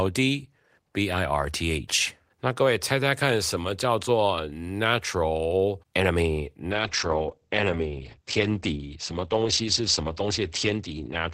l d b i r t h。那各位猜猜看，什么叫做 natural enemy？natural enemy 天敌，什么东西是什么东西的天敌？natural